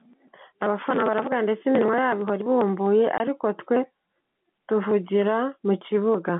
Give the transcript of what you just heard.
Abafana baravuga ndetse iminwa yabo ihora ibumbuye, ariko twe tuvugira mu kibuga.